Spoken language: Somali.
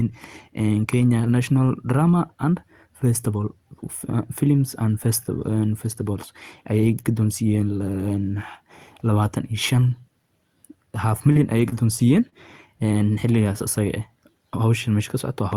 kenya national drama festival ayay qudoonsiyeen, labaatan iyo shan milyan ayaay gudonsiiyeen. hawsha meesha ka socoto waa